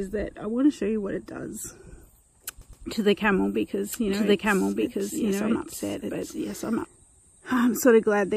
is that I want to show you what it does to the camel because, you know, it's, it's yes, I'm upset, but I'm sort of glad they're